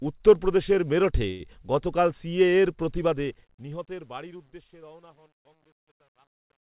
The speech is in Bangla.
উত্তরপ্রদেশের মেরঠে গতকাল সিএএর প্রতিবাদে নিহতের বাড়ির উদ্দেশে রওনা হন কংগ্রেস নেতা রাহুল গান্ধী।